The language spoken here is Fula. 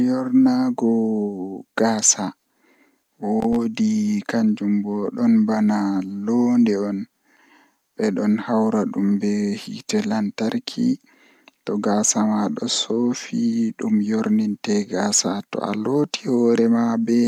vaccum ɗum ɗum waɗata tuɓɓaade coofe e pellel kadi jaawnde. Ko ɗum waɗata ngam maɓɓe ɗaɓɓude e ɗum, waɗtiɗa seeda ngal. O tuɓɓata coofe ɗum